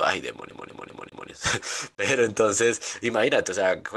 ay, demonios. Pero entonces, imagínate, o sea, con